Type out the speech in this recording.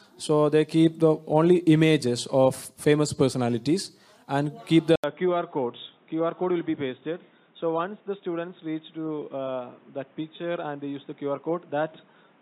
So they keep the only images of famous personalities and keep the QR codes. QR code will be pasted. So once the students reach to uh, that picture and they use the QR code, that